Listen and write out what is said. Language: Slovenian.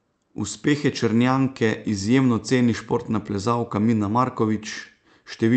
Uspehe Črnjanke izjemno ceni športna plezalka Mina Markovič,